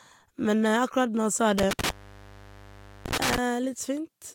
Men akkurat nå så er litt fint.